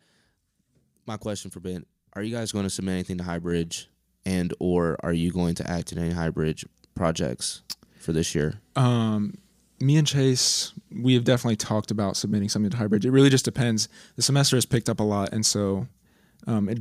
My question for Ben: are you guys going to submit anything to Highbridge, and or are you going to act in any Highbridge projects for this year? Um, me and Chase, we have definitely talked about submitting something to Highbridge. It really just depends. The semester has picked up a lot, and so um, it